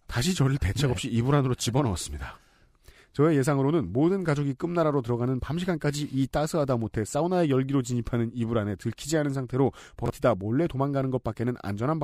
다시 저를 대책 없이 네. 이불 안으로 집어넣었습니다. 저의 예상으로는 모든 가족이 끝나라로 들어가는 밤시간까지 이 따스하다 못해 사우나의 열기로 진입하는 이불 안에 들키지 않은 상태로 버티다 몰래 도망가는 것밖에는 안전한